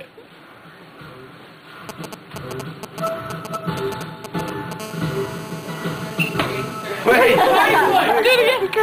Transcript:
Wait. Wait,